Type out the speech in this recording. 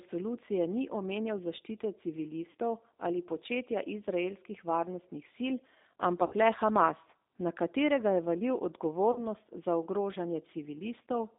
resolucije ni omenjal zaščite civilistov ali početja izraelskih varnostnih sil, ampak le Hamas, na katerega je valil odgovornost za ogrožanje civilistov